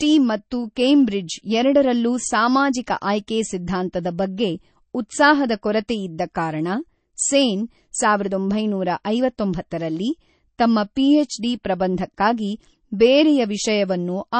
ಮತ್ತು ಕೇಂಬ್ರಿಡ್ಜ್ ಎರಡರಲ್ಲೂ ಸಾಮಾಜಿಕ ಆಯ್ಕೆ ಸಿದ್ಧಾಂತದ ಬಗ್ಗೆ ಉತ್ಸಾಹದ ಕೊರತೆಯಿದ್ದ ಕಾರಣ, ಸೇನ್, ಸಾವಿರದ ಒಂಬೈನೂರಾ ಐವತ್ತೊಂಬತ್ತು ರಲ್ಲಿ, ತಮ್ಮ ಪಿಎಚ್‌ಡಿ ಪ್ರಬಂಧಕ್ಕಾಗಿ ಬೇರೆಯ ವಿಷಯವನ್ನು